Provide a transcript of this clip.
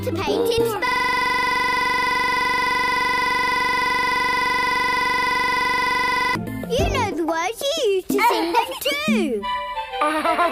to paint in